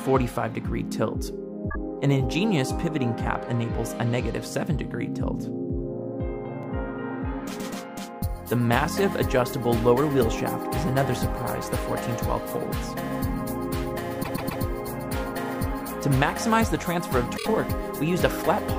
45 degree tilt. An ingenious pivoting cap enables a negative 7 degree tilt. The massive adjustable lower wheel shaft is another surprise the 1412 holds. To maximize the transfer of torque, we used a flat